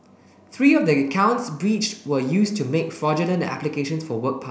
three of the accounts breached were used to make fraudulent applications for work